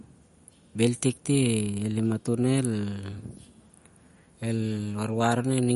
bhel tik ti- alim matol nah i warwar oning